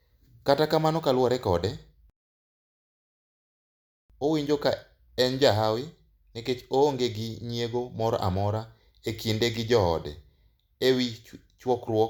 Katakamano kaluore kode, owinjo kaenjahawi, nikech oonge gi nyiego moro amora ekinde gi joode ewi chokruok